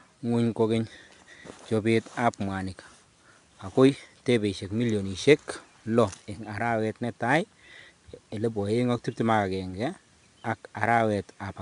ng'wuny kokeny chobeet ap mwaanik agoi debeisiek milionisiek lo eng' arawet netai 2021 ak arawet ap